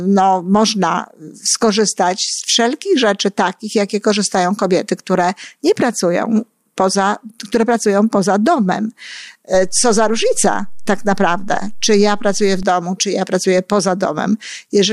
no, można skorzystać z wszelkich rzeczy takich, jakie korzystają kobiety, które nie pracują poza, które pracują poza domem. E, co za różnica tak naprawdę, czy ja pracuję w domu, czy ja pracuję poza domem. Jeżeli